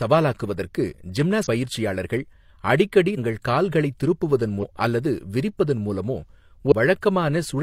சவாலாக்குவதற்கு, gymnastics பயிற்சியாளர்கள் அடிக்கடி தங்கள் கால்களைத் திருப்புவதன் அல்லது விரிப்பதன் மூலமோ வழக்கமான